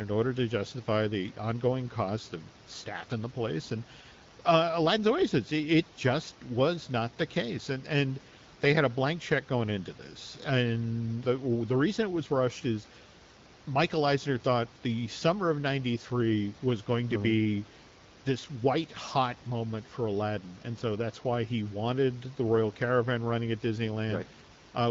in order to justify the ongoing cost of staff in the place. And uh, Aladdin's Oasis, it just was not the case. And, and they had a blank check going into this. And the, the reason it was rushed is Michael Eisner thought the summer of 93 was going to mm-hmm. be this white hot moment for Aladdin. And so that's why he wanted the Royal Caravan running at Disneyland, right. uh,